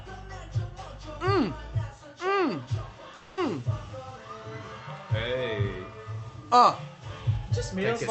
Hmm. Mm. Mm. Hey. Uh. It just feels